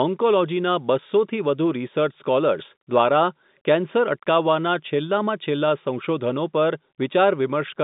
ઓન્કોલોજીના બસ્સો થી વધુ રિસર્ચ સ્કોલર્સ, દ્વારા કેન્સર અટકાવવાના છેલ્લામાં છેલ્લાં સંશોધનો પર, વિચાર વિમર્શ